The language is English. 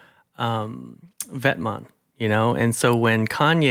um, Vetements you know? And so when Kanye